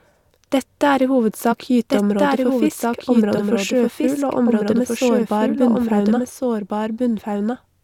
Dette er i hovedsak gyteområder for fisk, områder for sjøfugl og områder med sårbar bunnfauna.